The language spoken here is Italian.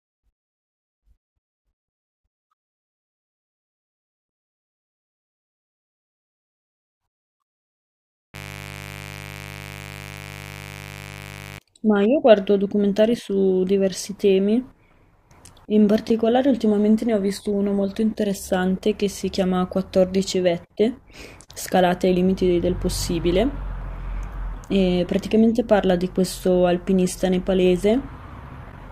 Ma io guardo documentari su diversi temi, in particolare ultimamente ne ho visto uno molto interessante che si chiama 14 vette, scalate ai limiti del possibile, e praticamente parla di questo alpinista nepalese